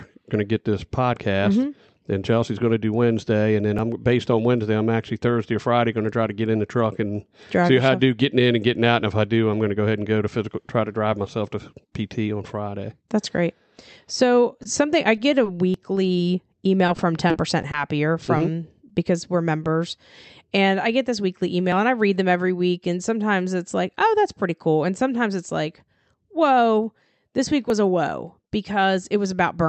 going to get this podcast. Mm-hmm. Then Chelsea's going to do Wednesday, and then I'm based on Wednesday. I'm actually Thursday or Friday going to try to get in the truck and drive see yourself. how I do getting in and getting out. And if I do, I'm going to go ahead and go to physical, try to drive myself to PT on Friday. That's great. So something I get a weekly email from 10% Happier from mm-hmm. because we're members, and I get this weekly email and I read them every week. And sometimes it's like, oh, that's pretty cool, and sometimes it's like, whoa, this week was a whoa because it was about